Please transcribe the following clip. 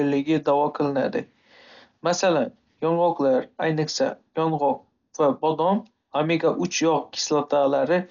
mumkinligi da'vo qilinadi. Masalan, yong'oqlar, ayniqsa, yong'oq va bodom, omega uch yog' kislotalari